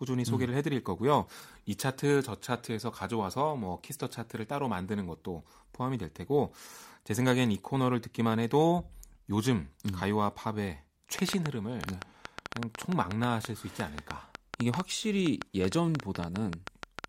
꾸준히 음. 소개를 해드릴 거고요. 이 차트 저 차트에서 가져와서 뭐 키스터 차트를 따로 만드는 것도 포함이 될 테고 제 생각엔 이 코너를 듣기만 해도 요즘 음. 가요와 팝의 최신 흐름을 네. 그냥 총망라하실 수 있지 않을까. 이게 확실히 예전보다는